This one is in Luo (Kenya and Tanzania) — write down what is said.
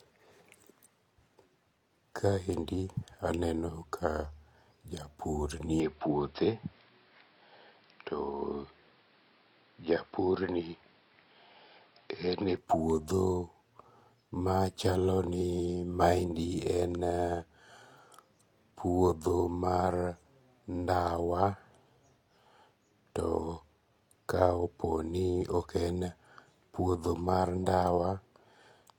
Kaendi aneno ka japur nie puothe, too japurni enie puotho machalo ni ni maendi en puotho mar ndawa, to ka oponi ok en puotho mar ndawa